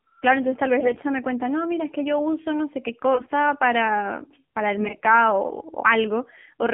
Claro, entonces tal vez Betsa me cuenta, no, mira, es que yo uso no sé qué cosa para, para el mercado o, algo, o